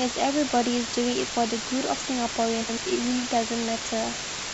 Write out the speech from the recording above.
as everybody is doing it for the good of Singaporeans it really doesn't matter